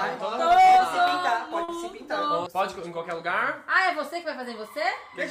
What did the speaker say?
vai. Pode se pintar, pode se pintar. Pode em qualquer lugar. Ah, é você que vai fazer em você? Deixa,